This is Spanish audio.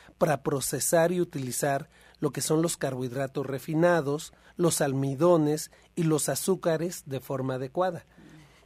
para procesar y utilizar lo que son los carbohidratos refinados, los almidones y los azúcares de forma adecuada.